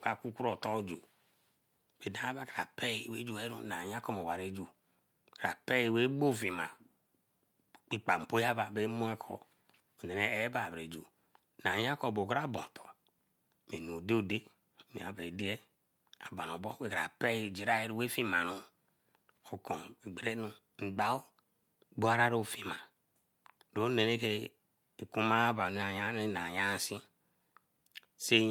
oka currey otor ju adanaba ka kperuu wey juey ru mor. Wareju ka peruu wey fina in kpepan imporaba moekor onnee eer ba aberaju. Nna ya kor okari obo tor anu ode ode anu ra bae deer a bana obo bor kra pee werjima wey fima doyerake kuma bae ba yan asin. Seyen